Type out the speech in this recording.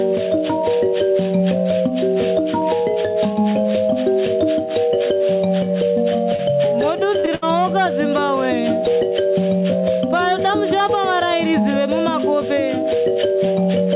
kwa zimbabwe padamuchapa varayiridzi vemumakope